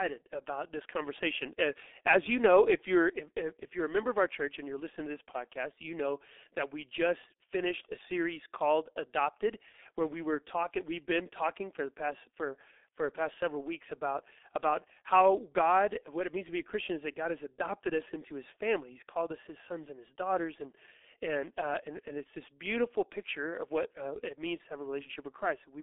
excited about this conversation. Uh, as you know, if you're if, if you're a member of our church and you're listening to this podcast, you know that we just finished a series called Adopted, where we were talking. We've been talking for the past for for the past several weeks about about how God, what it means to be a Christian is that God has adopted us into His family. He's called us His sons and His daughters, and and uh, and and it's this beautiful picture of what uh, it means to have a relationship with Christ. We've